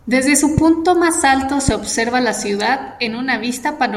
Desde su punto más alto se observa la ciudad en una vista